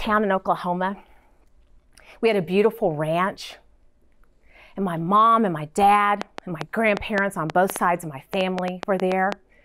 town in Oklahoma. We had a beautiful ranch. And my mom and my dad and my grandparents on both sides of my family were there,